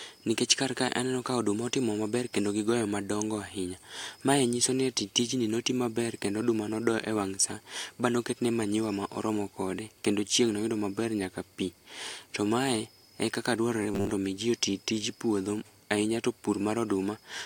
nikech kar ka aneno ka oduma otimo maber kendo gigoyo madongo ahinya. Mae nyiso ni ati tijni notim maner kendo oduma nodo e wang' sa banoketne manyiwa ma oromo kode kendo chieng' noyudo maber nyaka pi. To mae e kaka dwarore mondo omi ji oti tij puodho ahinya to pur mar oduma